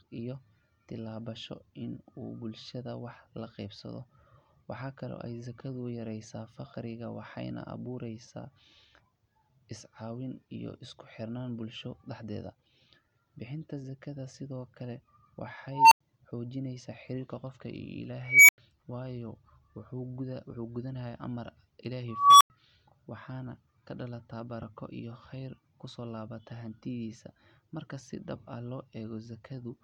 iyo tilabasho uu bulshadha waxa la qeybsado waxa kale Ee zakada yareysa faqriiga waxeyna aboreysa is cawineysa iskuxiiranan bulsho daxdeda bixinta zakada sidhoo kale waaxey hojiineysa xirirka qofka iyo ilahay waayo wuxu kudunaya aamar oo ilahay waaxan kadalata barako iyo kheer kuso labata xantidiisa marka sii daaba lo ego zakado